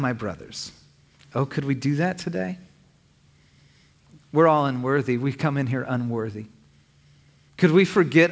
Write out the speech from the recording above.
my brothers Oh, could we do that today? We're all unworthy. We come in here unworthy. Could we forget